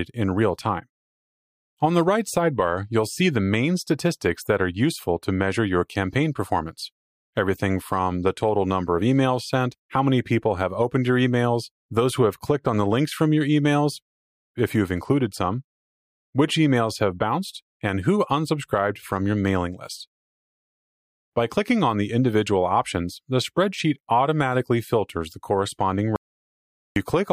in real time. On the right sidebar, you'll see the main statistics that are useful to measure your campaign performance. Everything from the total number of emails sent, how many people have opened your emails, those who have clicked on the links from your emails, if you've included some, which emails have bounced, and who unsubscribed from your mailing list. By clicking on the individual options, the spreadsheet automatically filters the corresponding you click